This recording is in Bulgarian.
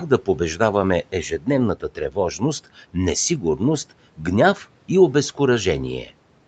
да побеждаваме ежедневната тревожност, несигурност, гняв и обезкуражение.